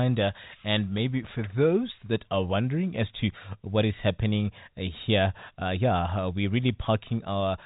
and maybe for those that are wondering as to what is happening here, yeah, we're really parking our